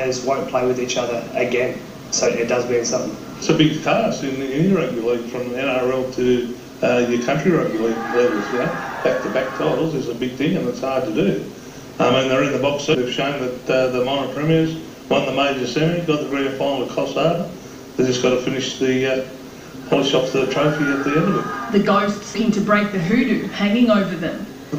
won't play with each other again. So it, it does mean something. It's a big task in, in rugby league, from NRL to uh, your country rugby league levels. Yeah, back-to-back titles is a big thing, and it's hard to do. Um, mean, they're in the box seat. They've shown that uh, the minor premiers won the major semi, got the grand final at Cossada. They just got to finish the uh, polish off the trophy at the end of it. The ghosts looking to break the hoodoo hanging over them. The